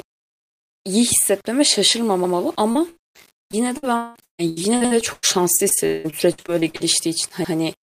iyi hissetmeme şaşırmamalı ama yine de ben yani yine de çok şanslı hissediyorum süreç böyle geliştiği için hani